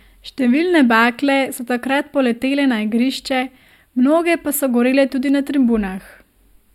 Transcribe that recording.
Številne bakle so takrat poletele na igrišče, mnoge pa so gorele tudi na tribunah.